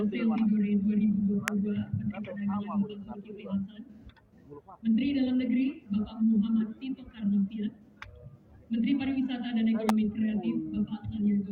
Sales Figure 2022, Menteri Perdagangan Menteri Dalam Negeri Bapak Muhammad Tito Karnavian, Menteri Pariwisata dan Ekonomi Kreatif Bapak Sandiaga